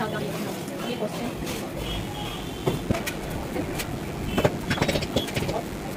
अच्छा ये क्वेश्चन